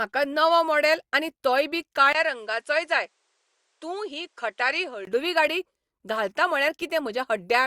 म्हाका नवो मॉडेल आनी तोयबी काळ्या रंगाचोय जाय. तूं ही खटारी हळदुवी गाडी घालता म्हळ्यार कितें म्हज्या हड्ड्यार?